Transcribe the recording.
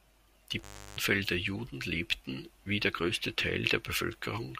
Die Bonfelder Juden lebten, wie der größte Teil der Bevölkerung,